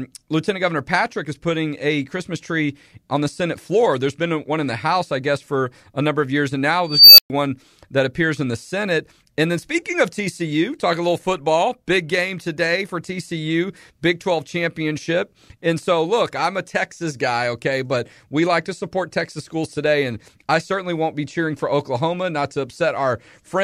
Lieutenant Governor Patrick is putting a Christmas tree on the Senate floor. There's been one in the House, I guess, for a number of years, and now one that appears in the Senate. And then speaking of TCU, talk a little football. Big game today for TCU, Big 12 championship. And so, look, I'm a Texas guy, okay, but we like to support Texas schools today. And I certainly won't be cheering for Oklahoma, not to upset our friends